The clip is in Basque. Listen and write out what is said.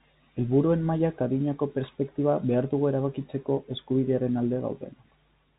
Helburuen mailak adinako perspektiba behar dugu erabakitzeko eskubidearen alde gaudenok.